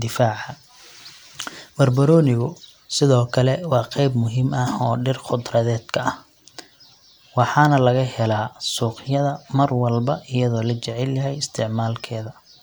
difaaca. Barbaroonigu sidoo kale waa qayb muhiim ah oo dhir khudradeedka ah, waxaana laga helaa suuqyada mar walba iyadoo la jecel yahay isticmaalkeeda.